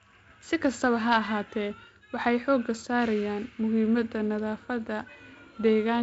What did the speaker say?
Si kastaba ha ahaatee, waxay xooga saarayaan muhiimada nadaafadda deegaanka